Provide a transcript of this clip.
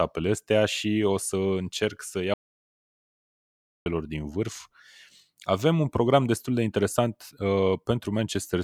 etapele astea și o să încerc să iau celor din vârf. Uh, avem un program destul de interesant uh, pentru Manchester